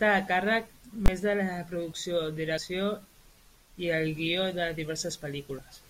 estar a càrrec més de la producció, direcció i el guió de diverses pel·lícules.